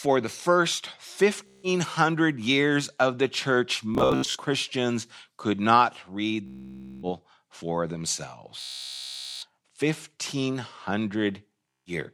for the first 1500 years of the church, most Christians could not read Bible for themselves. 1500 years.